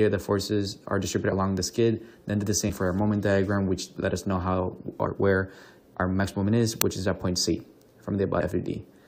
how the forces are distributed along the skid, then did the same for our moment diagram, which let us know how or where our max moment is, which is at point C from the above FBD.